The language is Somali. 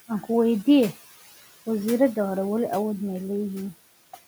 Ankuweydiyex, waziradhi xore wali awodh maayleyihin?